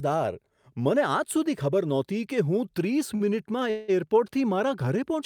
મને આજ સુધી ખબર નહોતી કે હું ત્રીસ મિનિટમાં એરપોર્ટથી મારા ઘરે પહોંચી